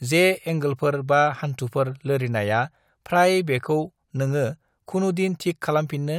जे ऐंगोलफोर बा हान्थुफोर लोरिनाया फ्राय बेखौ नोङो खुनुदिन थिक खालामफिननो